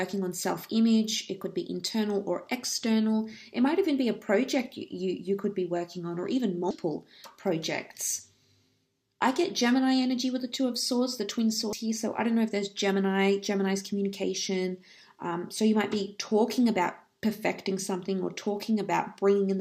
working on self image, it could be internal or external, it might even be a project you, you, you could be working on, or even multiple projects. I get Gemini energy with the Two of Swords, the Twin Swords here. So I don't know if there's Gemini, Gemini's communication. Um, so you might be talking about perfecting something or talking about bringing in